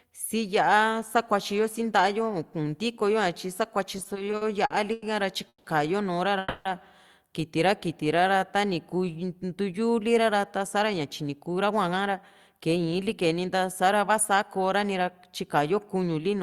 sii yá´a sakuatyi yo si nta´a yo un ntiko yo atyi sakuatyi so´yo yá´a li´hara tyikayo nuu´ra ra kiti ra kiti ra ta ni ku ntuu yu´uli ra ra tasa´ra ña tyi ni kuu ra hua´ra kee ii´n li kee ninta sa´ra ivaa sa koora ni ra tyikayo kuñu li